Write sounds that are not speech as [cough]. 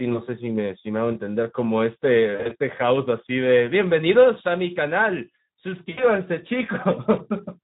no sé si me, si me hago entender, como este, este house así de bienvenidos a mi canal, suscríbanse chicos. [laughs]